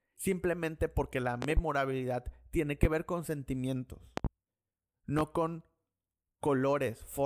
Simplemente porque la memorabilidad tiene que ver con sentimientos, no con colores,